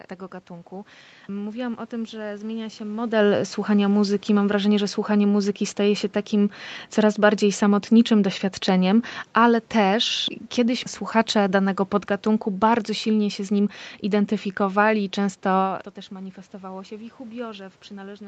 tego gatunku. Mówiłam o tym, że zmienia się model słuchania muzyki. Mam wrażenie, że słuchanie muzyki staje się takim coraz bardziej samotniczym doświadczeniem, ale też kiedyś słuchacze danego podgatunku bardzo silnie się z nim identyfikowali. Często to też manifestowało się w ich ubiorze, w przynależności